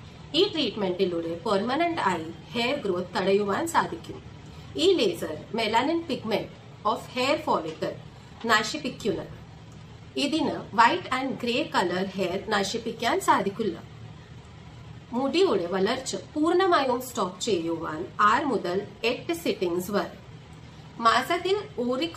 ഈ ട്രീറ്റ്മെന്റിലൂടെ പെർമനന്റ് ആയി ഹെയർ ഗ്രോത്ത് തടയുവാൻ സാധിക്കും ഈ laser melanin pigment of hair follicle നശിപ്പിക്കുന്നത് ഇതിന് white and grey colour hair നശിപ്പിക്കാൻ സാധിക്കില്ല മുടിയുടെ വളർച്ച പൂർണ്ണമായും സ്റ്റോപ്പ് ചെയ്യുവാൻ ആറ് മുതൽ എട്ട് സിറ്റിംഗ്സ് വരെ മാസത്തിൽ ഓറിക്കാൾ